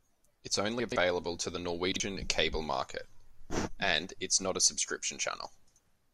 Its only available to the Norwegian cable market, and is not a subscription channel.